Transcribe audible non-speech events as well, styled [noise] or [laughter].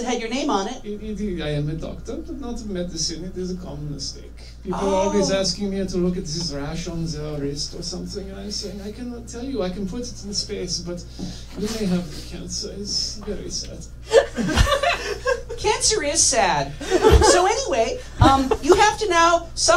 that had your name on it. it, it I am a doctor, but not a medicine. It is a common mistake. People oh. are always asking me to look at this rash on their wrist or something, and I'm saying, I cannot tell you. I can put it in space, but you may have cancer. It's very sad. [laughs] cancer is sad. so anyway, um, you have to now suffer